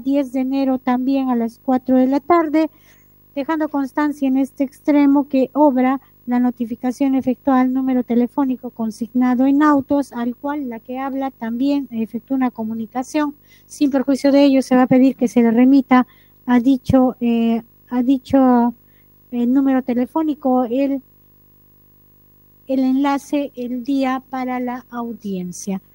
10 de enero también a las 4 de la tarde, dejando constancia en este extremo que obra la notificación efectúa al número telefónico consignado en autos, al cual la que habla también efectúa una comunicación. Sin perjuicio de ello, se va a pedir que se le remita a dicho, eh, dicho el eh, número telefónico el, el enlace el día para la audiencia.